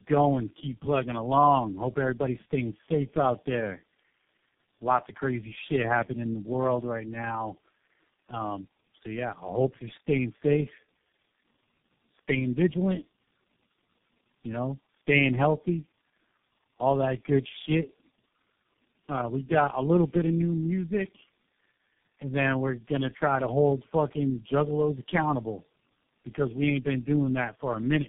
going, keep plugging along. Hope everybody's staying safe out there. Lots of crazy shit happening in the world right now. Um, so, yeah, I hope you're staying safe, staying vigilant, you know, staying healthy, all that good shit uh, we got a little bit of new music, and then we're gonna try to hold fucking juggalos accountable because we ain't been doing that for a minute.